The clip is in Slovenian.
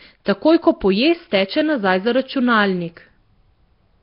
Takoj ko poje, steče nazaj za računalnik.